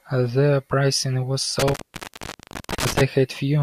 their pricing was so they had few